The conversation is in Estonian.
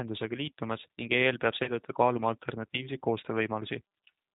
ühendusega liitumas ning EL peab seetõttu kaaluma alternatiivseid koostöövõimalusi.